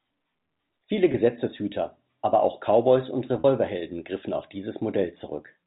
Viele Gesetzeshüter, aber auch Cowboys und Revolverhelden griffen auf dieses Modell zurück.